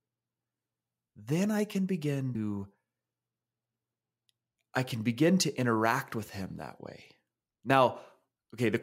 then I can begin to I can begin to interact with him that way. Now, okay, the